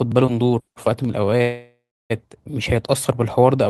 بالون دور في وقت من الاوقات مش هيتأثر بالحوار ده او